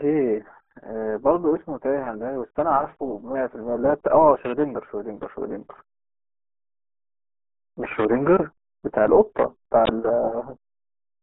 آه برضه اسمه تايه عن دماغي بس انا عارفه 100% اللي هو بتاع اه شرودنجر شرودنجر شرودنجر مش شرودنجر بتاع القطة بتاع ال...